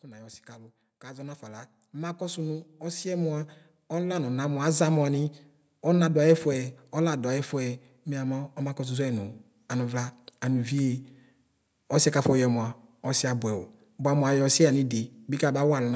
akʋnayɔsi kalʋ kaʒɔ nafa la matɔsv nʋ ɔslɛ mva ɔna nɔla mva aʒa muam ɔna dʋ ayɛfvɛ ɔladʋ ayɛfʋɛ mɛya mɔ makʋtʋ ʒɔɛ nʋ anwla amv kie ɔsiɛ kafɔyɔɛ mva ɔsiɛ abvɛ o bʋa nw ayɔ siɛ yanidi bikɛ ayabawa